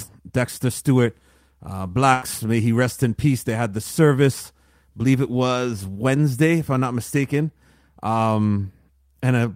Dexter Stewart, uh, Blaxx. May he rest in peace. They had the service. Believe it was Wednesday, if I'm not mistaken. Um, and it